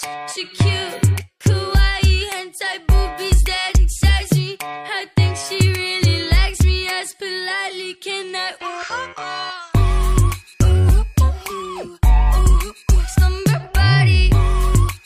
She cute.